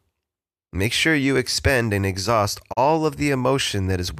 Make sure you expend and exhaust all of the emotion that is